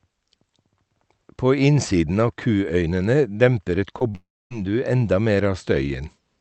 På innsiden av kuøynene demper et koblet vindu enda mer av støyen.